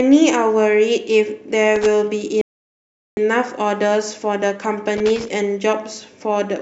many are worried if there will be enough orders for the companies and jobs for the